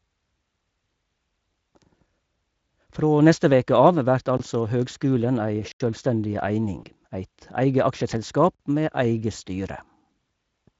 Frå neste veke av vert altså høgskulen ei sjølvstendig eining, eit eige aksjeselskap med eige styre.